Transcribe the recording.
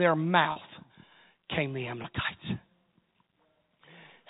their mouth came the Amalekites.